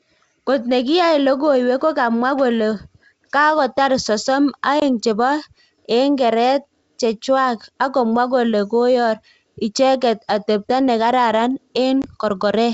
Kot nekiyae logowek kokamwa kole kakotar sosom aeg chepo eng geret chechwang akomwa kole koyor icheget atepto negaran en korkoret.